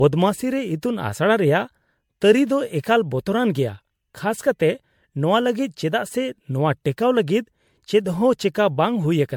ᱵᱚᱫᱢᱟᱥᱤ ᱨᱮ ᱤᱛᱩᱱ ᱟᱥᱲᱟ ᱨᱮᱭᱟᱜ ᱛᱟᱹᱨᱤ ᱫᱚ ᱮᱠᱟᱞ ᱵᱚᱛᱚᱨᱟᱱ ᱜᱮᱭᱟ ᱠᱷᱟᱥ ᱠᱟᱛᱮᱜ ᱱᱚᱣᱟ ᱞᱟᱹᱜᱤᱫ ᱪᱮᱫᱟᱜ ᱥᱮ ᱱᱚᱣᱟ ᱴᱮᱠᱟᱣ ᱞᱟᱹᱜᱤᱫ ᱪᱮᱫᱦᱚᱸ ᱪᱮᱠᱟ ᱵᱟᱝ ᱦᱩᱭ ᱟᱠᱟᱱᱟ